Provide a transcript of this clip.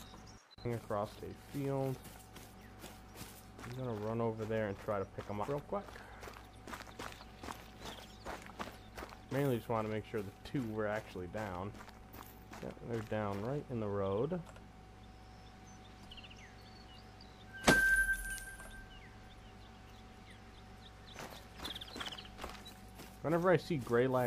across a field. I'm gonna run over there and try to pick them real quick. Mainly just want to make sure the two were actually down. Yep, they're down right in the road. Whenever I see graylag